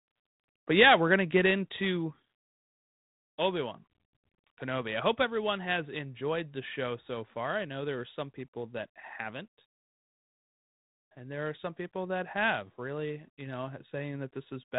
But yeah, we're going to get into Obi Wan Kenobi. I hope everyone has enjoyed the show so far. I know there are some people that haven't, and there are some people that have really, you know, saying that this is